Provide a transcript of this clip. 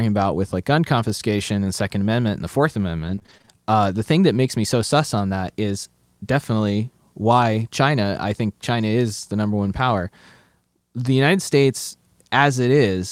about with like gun confiscation and Second Amendment and the Fourth Amendment, uh, the thing that makes me so sus on that is definitely why China. I think China is the number one power. The United States, as it is,